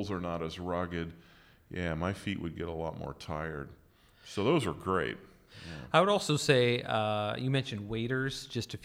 are not as rugged. Yeah, my feet would get a lot more tired. So those are great. Yeah. I would also say uh, you mentioned waders just a few